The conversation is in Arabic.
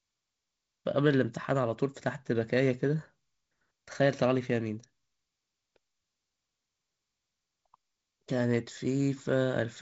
فقبل الامتحان على طول فتحت بكايه كده تخيل طلع لي فيها مين كانت فيفا